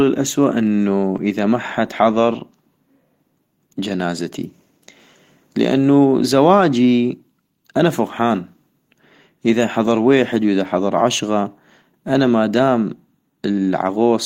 الاسوء اذا محد حضر جنازتي - لانو زواجي انا فغحان ، اذا حضر ويحد واذا حضر عشغة ، انا مادام العغوص